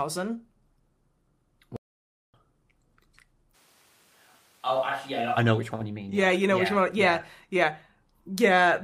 cousin. Which Oh, actually, yeah, no, I know which one you mean. Yeah, you know yeah, which one. Yeah, yeah, yeah, yeah.